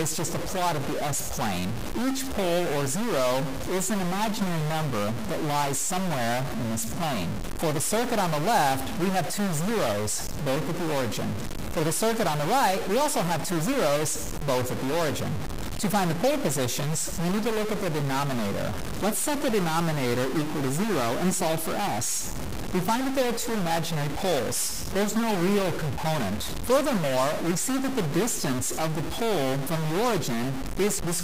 is just a plot of the S-plane. Each pole, or zero, is an imaginary number that lies somewhere in this plane. For the circuit on the left, we have two zeros, both at the origin. For the circuit on the right, we also have two zeros, both at the origin. To find the pole positions, we need to look at the denominator. Let's set the denominator equal to zero and solve for s. We find that there are two imaginary poles. There's no real component. Furthermore, we see that the distance of the pole from the origin is the